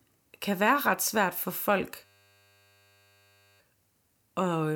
kan være ret svært for folk at,